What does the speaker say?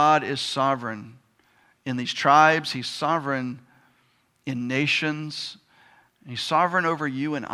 God is sovereign in these tribes, He's sovereign in nations, He's sovereign over you and